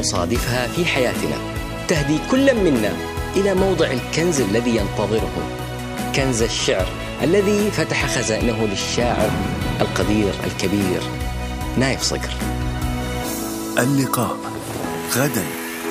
نصادفها في حياتنا تهدي كل منا الى موضع الكنز الذي ينتظره كنز الشعر الذي فتح خزائنه للشاعر القدير الكبير نايف صقر اللقاء غدا